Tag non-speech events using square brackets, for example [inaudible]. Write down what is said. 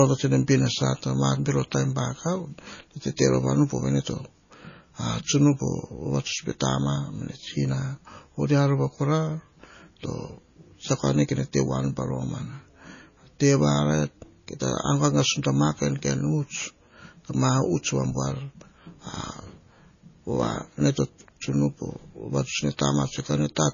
ti toh anotona a tsene bin a sata. Mukai to ono [hesitation] tsa tete vavu koraenu. Kita onoto nu pa bin asata. Mabelo on vakavu. Nene tete rovanu. Poh ne tsun rovanu poh vavatuts pe tama mene tsina. Oh oriarova toh tsiako ane kene teva tanu vani paromana teva rai. Kah kita agaga as niu ta huts ma huts vaboar. Ene to tsunu poh vavatuts ne tama tate